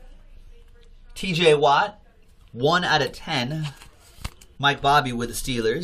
TJ Watt, 1 out of 10. Mike Bobby with the Steelers.